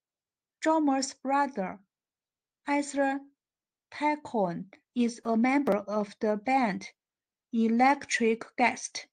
Jorma's brother, Asa Taccone, is a member of the band Electric Guest.